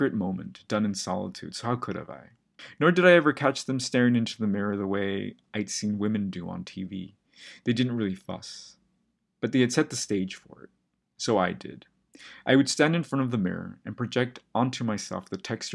moment done in solitude, so how could have I? Nor did I ever catch them staring into the mirror the way I'd seen women do on TV. They didn't really fuss but they had set the stage for it. So I did. I would stand in front of the mirror and project onto myself the textures